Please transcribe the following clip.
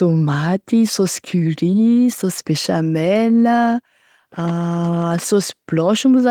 tomate, saosy curry, saosy béchamel, a saosy blanche moa